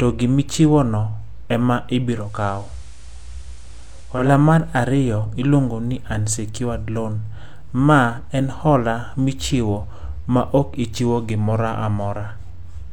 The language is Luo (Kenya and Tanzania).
to gima icbhiwono ema ibiro kaw. Hola mar ariyo iluongo ni unsecured loan. Ma en hola michiwo ma ok ichiwo gimoro amora.